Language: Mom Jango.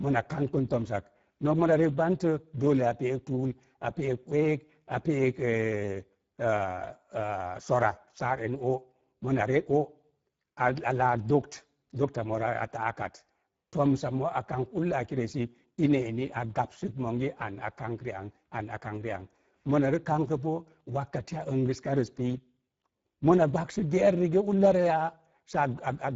mona kambən toomsak. Nok mona rek bantə, dook a pe'ek tuul, a pe'ek ueeg, a pe'ek sora saa ren o'. Mona ree o', a laak dokt, dokta moorə a ta'ak at, tomsa moo a kank ullaa kiro esi ina eni a gapsək monge an a kane ri'ang an a kanb ri'ang. Mona re kankb rə boo eəngəska rəspii, mona gbaksuk ge'er rige ulla rə yaa, saa